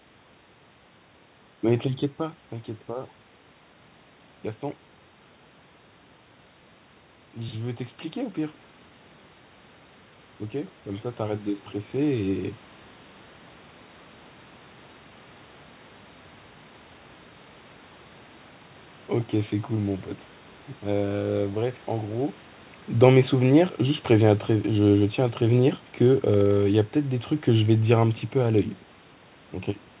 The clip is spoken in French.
Mais t'inquiète pas, t'inquiète pas. Gaston, je vais t'expliquer au pire. Ok, comme ça t'arrêtes de stresser et ok, c'est cool mon pote. Euh, bref, en gros, dans mes souvenirs, juste je préviens à te pré- je, je tiens à te prévenir que euh, il y a peut-être des trucs que je vais te dire un petit peu à l'œil. Ok.